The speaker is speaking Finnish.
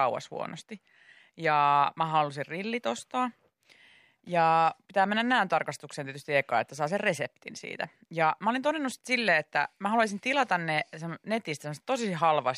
kauas huonosti. Ja mä halusin rillit ostaa – ja pitää mennä näön tarkastukseen tietysti eka, että saa sen reseptin siitä. Ja mä olin todennut silleen, että mä haluaisin tilata ne netistä tosi halvasta